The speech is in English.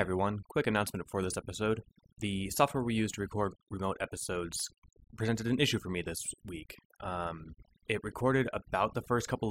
everyone, quick announcement for this episode. The software we use to record remote episodes presented an issue for me this week. Um, it recorded about the first couple